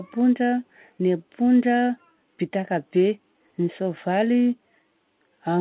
apondra an: ny apondra an bitaka be; ny soavaly